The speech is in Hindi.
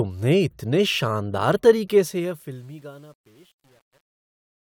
तुमने इतने शानदार तरीके से यह फिल्मी गाना पेश किया है कि